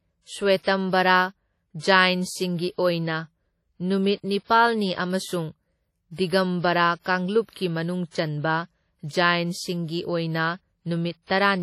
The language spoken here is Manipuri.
ꯁ꯭ꯋꯦꯇꯝꯕꯔꯥ ꯖꯥꯢꯟꯁꯤꯡꯒꯤ ꯑꯣꯏꯅ ꯅꯨꯃꯤꯠ ꯅꯤꯄꯥꯜꯅꯤ ꯑꯃꯁꯨꯡ ꯗꯤꯒꯝꯕꯔꯥ ꯀꯥꯡꯂꯨꯞꯀꯤ ꯃꯅꯨꯡ ꯆꯟꯕ ꯖꯥꯢꯟꯁꯤꯡꯒꯤ ꯑꯣꯏꯅ ꯅꯨꯃꯤꯠ ꯇꯔꯥꯅꯤ